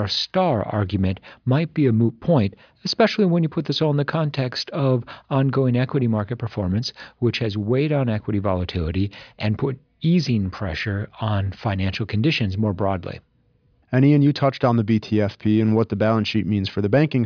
star argument might be a moot point, especially when you put this all in the context of ongoing equity market performance, which has weighed on equity volatility and put easing pressure on financial conditions more broadly. And Ian, you touched on the BTFP and what the balance sheet means for the banking